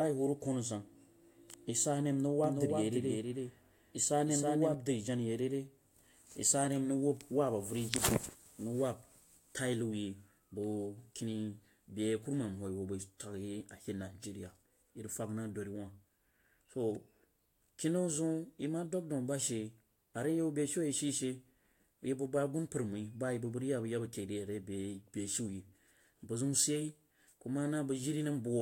lai wuh rig janzəg yeh san nehnrig wab dri ri re, yeh sah neh nrig wab de drina yeh re yeh, sah neh nrig wab dri jibe nrig wab tai lau yeh bang keni beh a kuruman wuh yeh bai tag yeh a yeh ma dung dau ba shi a ri ywa beshu tu kenu zauri yeh ma dang ba shi a ri yaw bushu a yeh shi she yeh bangba a gumper mai ba yeh banf banf rig yab a yab jeh re rebe beshu mpar zpun sif yeh ku ma na mang jiri nam bang